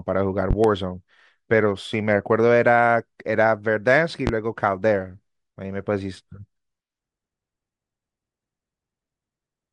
para jugar Warzone. Pero si me recuerdo era, era Verdansk y luego Caldera. Ahí me puedes